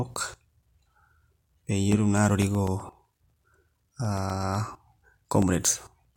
peyie etum naa atoriko ah comrades.